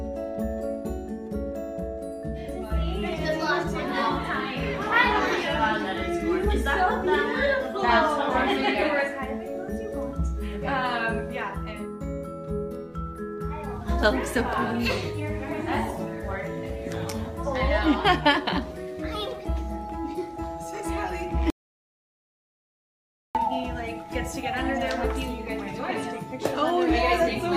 like gets to get under there with you. You guys are to take pictures. Oh yeah, that's so